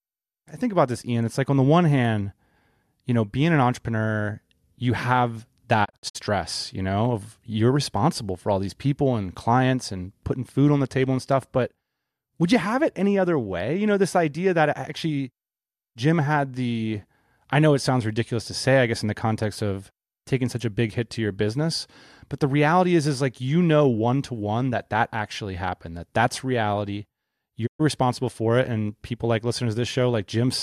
I think about this, Ian. It's like on the one hand, you know, being an entrepreneur, you have that stress, you know, of you're responsible for all these people and clients and putting food on the table and stuff. But would you have it any other way? You know, this idea that actually Jim had the I know it sounds ridiculous to say, I guess in the context of taking such a big hit to your business, but the reality is is like you know one to one that that actually happened, that that's reality. You're responsible for it and people like listeners to this show like Jim